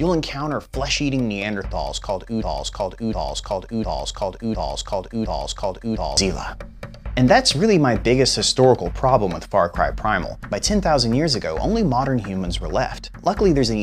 You'll encounter flesh-eating Neanderthals called Udo Izila. And that's really my biggest historical problem with Far Cry Primal. By 10,000 years ago, only modern humans were left. Luckily, there's an